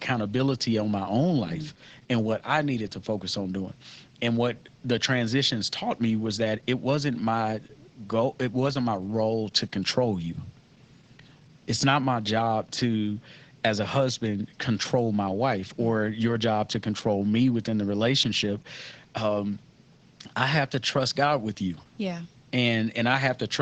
accountability on my own mm-hmm. life mm-hmm. and what I needed to focus on doing. And what the transitions taught me was that it wasn't my goal, it wasn't my role to control you. It's not my job to, as a husband, control my wife or your job to control me within the relationship. Um, I have to trust God with you. Yeah and and I have to